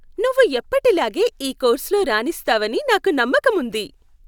నువ్వు ఎప్పటిలాగే ఈ కోర్సులో రాణిస్తావని నాకు నమ్మకం ఉంది.